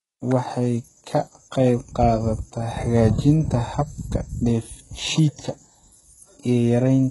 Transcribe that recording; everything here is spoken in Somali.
Waxay ka qaybqaadataa hagaajinta habka dheef-shiidka iyo yaraynta